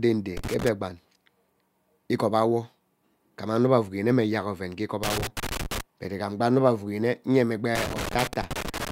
udede ke biakpan igoba wo igab emo we avigi nne mme eyak oven gee igoba wo but igham gba anogbe avigi mme nye me gbaa atata